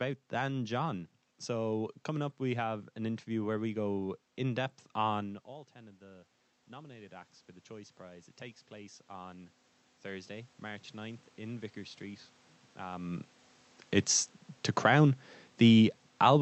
about than John. So, coming up, we have an interview where we go in depth on all 10 of the nominated acts for the Choice Prize. It takes place on Thursday, March 9th in Vicar Street. Um, it's to crown the album